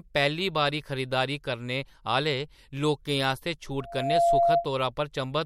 पैह्‌ली बारी खरीदारी करने आह्‌ले लोकें आस्तै छूटें कन्नै सुखद तौरा पर चंभत